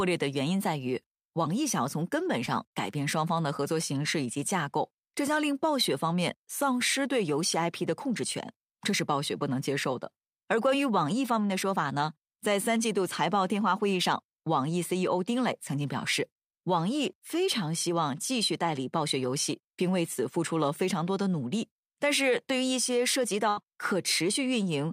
裂的原因在于网易想要从根本上改变双方的合作形式以及架构，这将令暴雪方面丧失对游戏 IP 的控制权，这是暴雪不能接受的。而关于网易方面的说法呢，在三季度财报电话会议上，网易 CEO 丁磊曾经表示，网易非常希望继续代理暴雪游戏，并为此付出了非常多的努力。但是，对于一些涉及到可持续运营